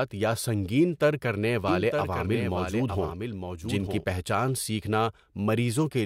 یا سنگین تر کرنے والے عوامل موجود ہوں جن کی پہچان سیکھنا مریضوں کے